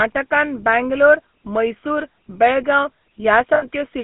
कर्नाटकान बँग्लोर, मैसूर, बेळगांव ह्या सारक्यो